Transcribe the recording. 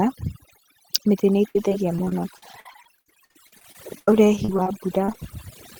mĩtĩ nĩ ĩteithagia mũno ũrehi wa mbura,